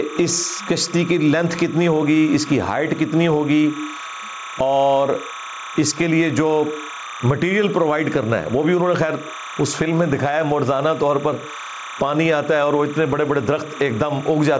इस कश्ती की लेंथ कितनी होगी इसकी हाइट कितनी होगी और इसके लिए जो मटेरियल प्रोवाइड करना है वो भी उन्होंने खैर उस फिल्म में दिखाया है मोरजाना तौर पर पानी आता है और वो इतने बड़े बड़े दरख्त एकदम उग जाते